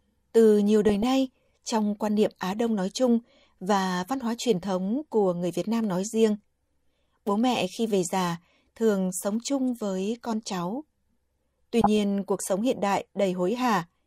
Từ nhiều đời nay, trong quan niệm Á Đông nói chung và văn hóa truyền thống của người Việt Nam nói riêng, bố mẹ khi về già thường sống chung với con cháu. Tuy nhiên, cuộc sống hiện đại đầy hối hả,